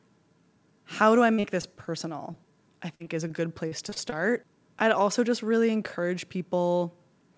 How do I make this personal? I think is a good place to start. I'd also just really encourage people